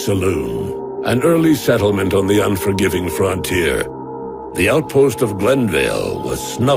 Saloon, an early settlement on the unforgiving frontier. The outpost of Glenvale was snuffed